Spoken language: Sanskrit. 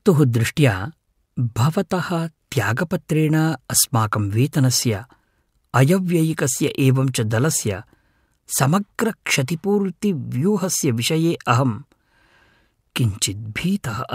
दृष्ट्या, भवतः त्यागपत्रेण अस्माकं वेतनस्य अयव्ययिकस्य एवं च दलस्य समग्रक्षतिपूर्तिव्यूहस्य विषये अहं किञ्चित् भीतः